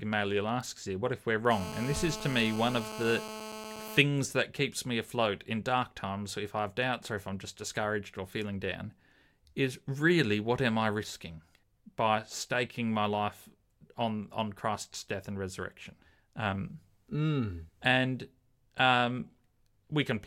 Gamaliel asks here: What if we're wrong? And this is to me one of the things that keeps me afloat in dark times. if I have doubts or if I'm just discouraged or feeling down, is really what am I risking by staking my life on on Christ's death and resurrection? Um, mm. And um, we can